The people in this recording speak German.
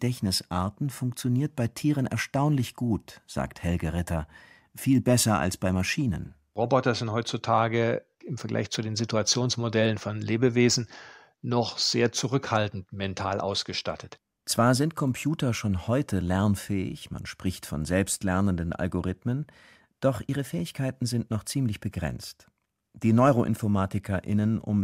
Gedächtnisarten funktioniert bei Tieren erstaunlich gut, sagt Helge Ritter, viel besser als bei Maschinen. Roboter sind heutzutage im Vergleich zu den Situationsmodellen von Lebewesen noch sehr zurückhaltend mental ausgestattet. Zwar sind Computer schon heute lernfähig, man spricht von selbstlernenden Algorithmen, doch ihre Fähigkeiten sind noch ziemlich begrenzt. Die NeuroinformatikerInnen um